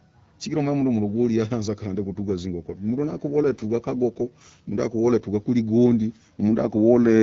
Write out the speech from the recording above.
chigirah mnduu mlogoli yayanzaa kutaga zigokhoo uguleku kagokhoo mnduu akuvol tugaaku kagondii mnduu akuvol